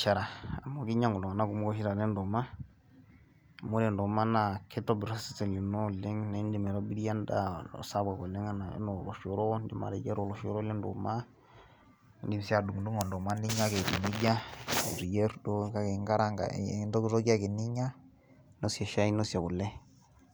biaashara amu keinyang'u iltung'ana kumok ndoma amu ore ndoma naa keitobirr osesen lino naa indim aaitobirie endaa sapuk oleng anaa oloshoro le ndoma, ndim sii atudung'udung'o ninyia ake ndoma eyia neija kake ntokitokie ake ninya ninosie shai ninosie kule.